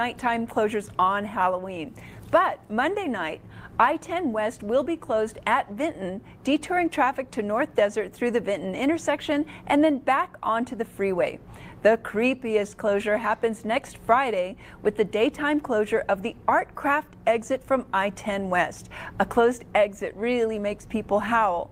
nighttime closures on Halloween. But Monday night, I 10 West will be closed at Vinton, detouring traffic to North Desert through the Vinton intersection and then back onto the freeway. The creepiest closure happens next Friday with the daytime closure of the Artcraft exit from I 10 West. A closed exit really makes people howl.